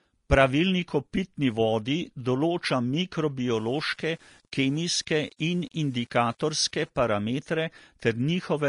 Pravilnik o pitni vodi določa mikrobiološke, kemijske in indikatorske parametre ter njihove